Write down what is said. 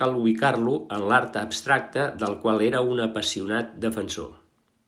cal ubicar-lo en l'art abstracte del qual era un apassionat defensor.